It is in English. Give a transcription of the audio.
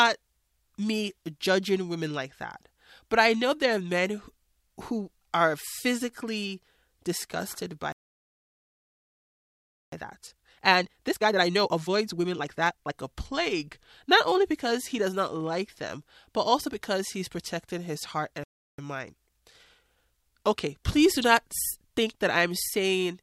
me judging women like that, but I know there are men who are physically disgusted by that. And this guy that I know avoids women like that like a plague, not only because he does not like them, but also because he's protecting his heart and mind. Okay, please do not think that I'm saying